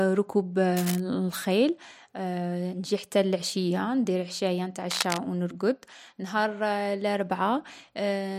ركوب الخيل، نجي حتى العشية ندير عشايا نتعشى و نرقد. نهار لاربعا،